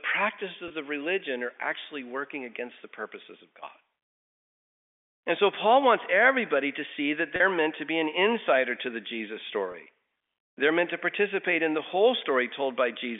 practices of religion are actually working against the purposes of God. And so Paul wants everybody to see that they're meant to be an insider to the Jesus story. They're meant to participate in the whole story told by